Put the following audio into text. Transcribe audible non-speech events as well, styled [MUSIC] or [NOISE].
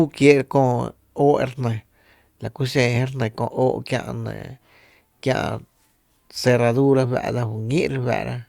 kiéé’ köö óó’ e re jny, la ku xen re jni köö óó’ kiä’ nɇ [HESITATION] kiä’ cerradura fá’ dsa ju ñíi’ re fáá’ra